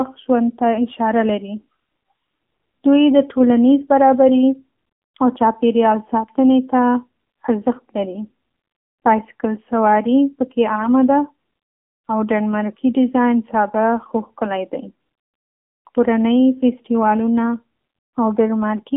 ژوند ته اشاره لري. دوی د ټولنیز برابري او چاپېریال ساتنې ته ارزښت لري. بایسکل‌سواري پکې عامه ده، او ډنمارکي ډیزاین ساده خو ښکلی دی. کورنۍ، فېسټوالونه او ډنمارکي